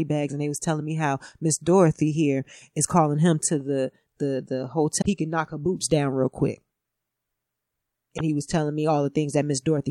bags, and they was telling me how Miss Dorothy here is calling him to the the the hotel he can knock her boots down real quick. he was telling me all the things that Miss Dorothy